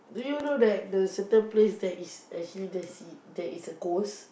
do you know that the certain place there is actually there is there is a ghost